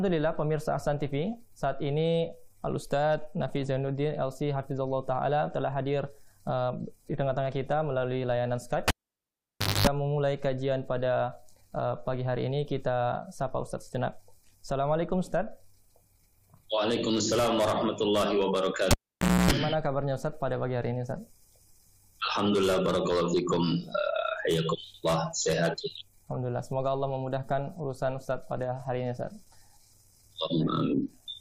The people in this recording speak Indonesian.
alhamdulillah pemirsa Asan TV saat ini Al-Ustadz Nafiz Zainuddin LC Hafizullah Ta'ala telah hadir uh, di tengah-tengah kita melalui layanan Skype. kita memulai kajian pada uh, pagi hari ini, kita sapa Ustad sejenak. Assalamualaikum Ustad. Waalaikumsalam warahmatullahi wabarakatuh. Bagaimana kabarnya Ustadz pada pagi hari ini Ustad? Alhamdulillah barakallahu fikum. Uh, hayakumullah sehat. Alhamdulillah. Semoga Allah memudahkan urusan Ustad pada hari ini Ustadz. Amin.